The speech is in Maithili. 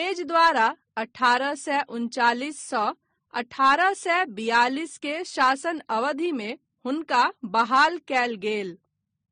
द्वारा अठारह सए उनचालिस सँ अठारह सए बियालिस के शासन अवधिमे हुनका बहाल कयल गेल।